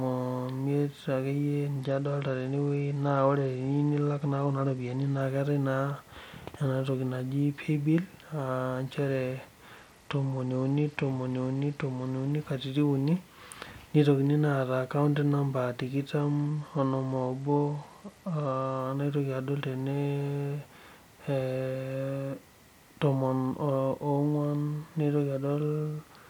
omiet nincheadolita tene wueji naa teniyieu nilak Kuna ropiani etae naa enatoki naa pay bill nchere tomon uni tomon uni tom uni nkatitin uni neitokini naa ata account number tikitam onom obo tomon ong'uan naitoki adol